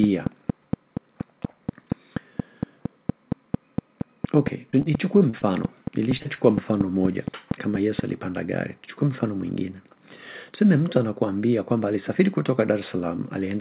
Okay, nichukue mfano, ilishachukua mfano moja kama Yesu alipanda gari. Tuchukue mfano mwingine, tuseme mtu anakuambia kwamba alisafiri kutoka Dar es Salaam alienda